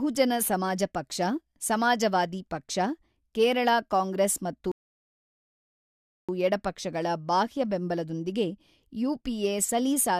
ಬಹುಜನ ಸಮಾಜ ಪಕ್ಷ, ಸಮಾಜವಾದಿ ಪಕ್ಷ, ಕೇರಳ ಕಾಂಗ್ರೆಸ್ ಮತ್ತು ಎಡಪಕ್ಷಗಳ ಬಾಹ್ಯ ಬೆಂಬಲದೊಂದಿಗೆ ಯುಪಿಎ ಸಲೀಸಾಗಿ